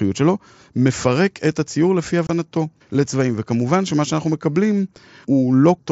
שלו, מפרק את הציור לפי הבנתו לצבעים. וכמובן שמה שאנחנו מקבלים הוא לא